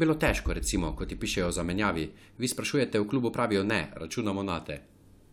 bilo težko, recimo, ko ti pišejo o zamenjavi, vi sprašujete, v klubu pravijo ne, računamo nate.